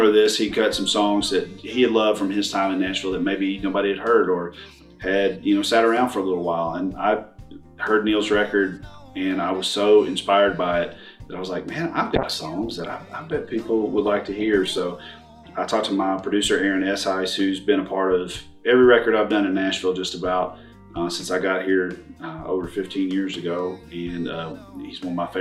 to this, he cut some songs that he had loved from his time in Nashville that maybe nobody had heard or had, you know, sat around for a little while. And I heard Neil's record and I was so inspired by it that I was like, man, I've got songs that I, I bet people would like to hear. So I talked to my producer, Aaron Eshuis, who's been a part of every record I've done in Nashville just about uh, since I got here uh, over 15 years ago. And uh, he's one of my